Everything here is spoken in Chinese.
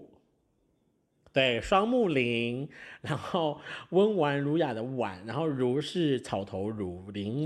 对，双木林，然后温婉儒雅的婉，然后如是草头如林